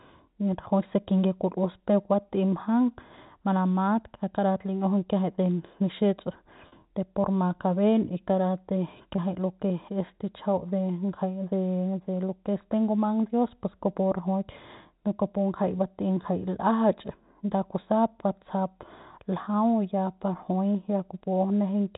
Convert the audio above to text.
rajuik se kinyie kul'us peuk bat'ey mjang manamat karat lin'iujuñ kiajay de nixiets de por ma kaben y kara kiajay de lo que es de chiajau ngajay de lo que es de ngumang dios pus kupu rajuik de kupu ngajay bat'ey lajach nda kusap batsajap ljau ya par juy ya kupu nejeiñ